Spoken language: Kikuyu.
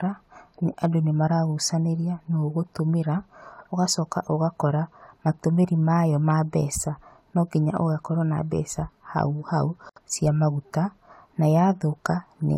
andũ nĩ maragucanĩria nĩ ũgũtũmĩra, ũgacoka ũgakora matũmĩri mayo ma mbeca. No nginya ũgakorwo na mbeca hau hau cia maguta na ya thũka